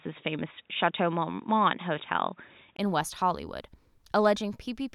famous Chateau Marmont Hotel in West Hollywood, alleging PPP